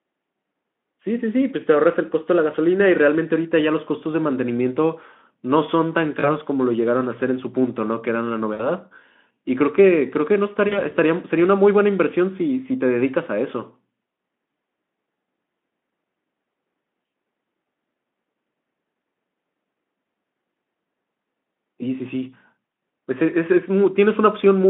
Sí, sí, sí, pues te ahorras el costo de la gasolina y realmente ahorita ya los costos de mantenimiento no son tan caros como lo llegaron a ser en su punto, ¿no? Que eran la novedad. Y creo que, creo que no estaría, estaría, sería una muy buena inversión si, si te dedicas a eso. Sí, sí, sí. Pues es, es- es mu- tienes una opción muy